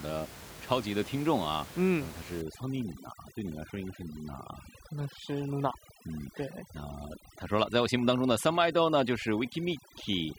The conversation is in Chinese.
的超级的听众啊。嗯，他是桑尼努娜啊，对你来说应该是努娜啊，可能是努娜。嗯，对。那他说了，在我心目当中的 summer idol 呢，就是 Vicky Mickey。